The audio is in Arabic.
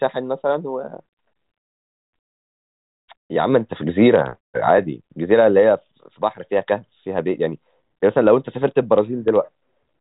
وشاحن مثلا و... يا عم أنت في جزيرة عادي جزيرة اللي هي في بحر فيها كهف فيها بيت يعني مثلا لو أنت سافرت البرازيل دلوقتي